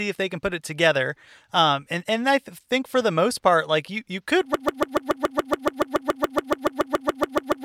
see if they can put it together. Um, and and I th- think for the most part, like you you could reinforce